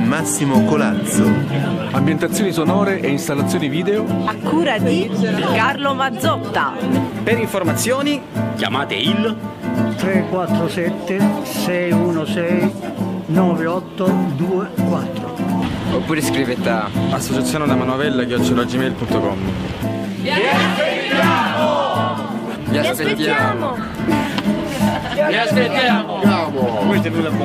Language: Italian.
Massimo Colazzo Ambientazioni sonore e installazioni video A cura di Carlo Mazzotta Per informazioni chiamate il 347 616 9824 Oppure scrivete a associazione da manovella chiocciolagmail.com Vi aspettiamo! Vi aspettiamo! Vi aspettiamo! Questo è nulla